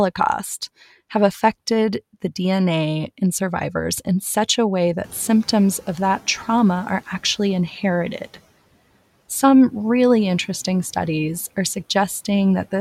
Holocaust have affected the DNA in survivors in such a way that symptoms of that trauma are actually inherited. Some really interesting studies are suggesting that